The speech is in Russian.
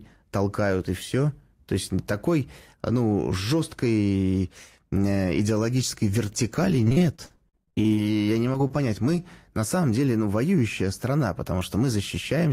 толкают и все. То есть такой, ну, жесткой э, идеологической вертикали нет. И я не могу понять, мы на самом деле, ну, воюющая страна, потому что мы защищаемся